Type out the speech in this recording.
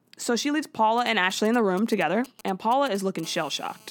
So she leaves Paula and Ashley in the room together, and Paula is looking shell shocked.